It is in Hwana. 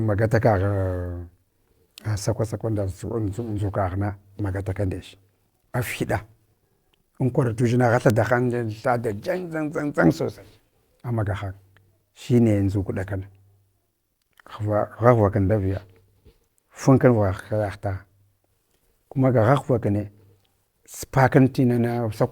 magala. kagha sakwa sakwa nda nndʒukaghna magutaka ndech. Afliɗa, ankora tudʒinagh a thadahem thada fun, fan, fan sosai amaga han, shine ndʒuk dakan ghaghva ndaviya funka ghva kayaghta. fund ga ghaghva kuma, suyakun tinana sakuta